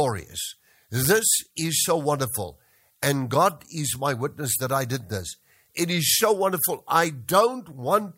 glorious. This is so wonderful. And God is my witness that I did this. It is so wonderful. I don't want